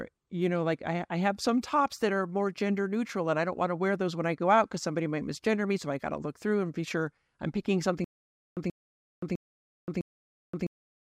you know like I, I have some tops that are more gender neutral and i don't want to wear those when i go out because somebody might misgender me so i got to look through and be sure i'm picking something to